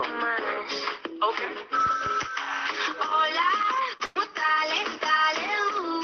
más. Ok. Hola, ¿cómo tal? Dale, uh.